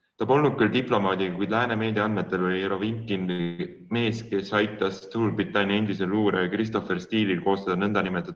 Ta polnud küll diplomaadiga, kuid lääne meedia andmetel oli Jerovinkin mees, kes aitas Suurbritannia endisel luurajal Christopher Steele'il koostada nõndanimetatud